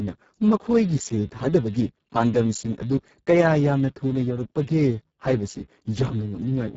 ꯃꯈꯣꯏꯒꯤ ꯁꯦꯜ ꯊꯥꯗꯕꯒꯤ ꯄꯥꯟꯗꯝꯁꯤꯡ ꯑꯗꯨ ꯀꯌꯥ ꯌꯥꯝꯅ ꯊꯨꯅ ꯌꯧꯔꯛꯄꯒꯦ ꯍꯥꯏꯕꯁꯤ ꯌꯥꯝꯅ ꯉꯛꯅꯤꯡꯉꯥꯏ